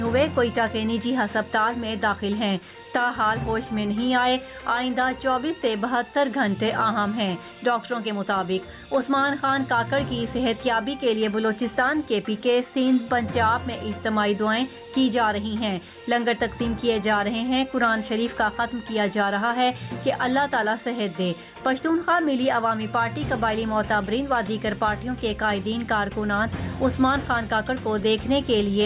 हुए कोयटा के निजी हस्पताल में दाखिल हैं ताहाल होश में नहीं आए आइंदा 24 से बहत्तर घंटे अहम हैं डॉक्टरों के मुताबिक उस्मान खान काकड़ की सेहतियाबी के लिए बलोचिस्तान के पी के सिंध पंजाब में इज्तमाही दुआएं की जा रही हैं लंगर तकसीम किए जा रहे हैं कुरान शरीफ का ख़त्म किया जा रहा है कि अल्लाह ताला सेहत दे पश्तूनख्वा मिली अवामी पार्टी कबायली मोताबरीन दीगर पार्टियों के कायदीन कारकुनान उस्मान खान काकड़ को देखने के लिए